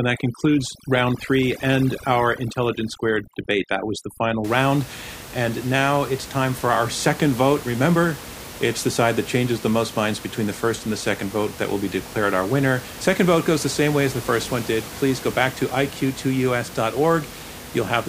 And that concludes round three and our Intelligence Squared debate. That was the final round. And now it's time for our second vote. Remember, it's the side that changes the most minds between the first and the second vote that will be declared our winner. Second vote goes the same way as the first one did. Please go back to iq2us.org. You'll have the